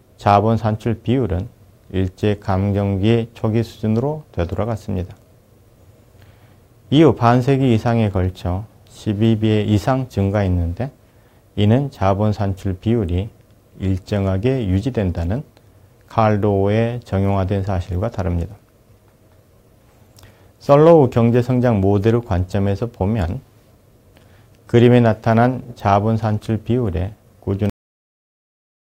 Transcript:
자본 산출 비율은 일제강점기 초기 수준으로 되돌아갔습니다. 이후 반세기 이상에 걸쳐 12배 이상 증가했는데 이는 자본 산출 비율이 일정하게 유지된다는 칼로의 정용화된 사실과 다릅니다. 썰로우 경제성장 모델의 관점에서 보면 그림에 나타난 자본 산출 비율의 꾸준한